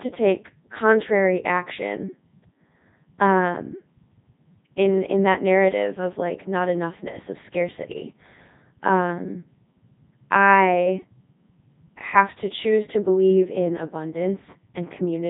to take contrary action um, in in that narrative of like not enoughness of scarcity um i have to choose to believe in abundance and community